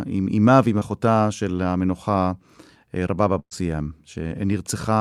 עם אמה ועם אחותה של המנוחה אה, רבאב אבו סיאם, שנרצחה